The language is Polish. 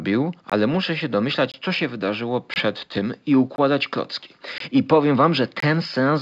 zabił, ale muszę się domyślać, co się wydarzyło przed tym i układać klocki. I powiem wam, że ten sens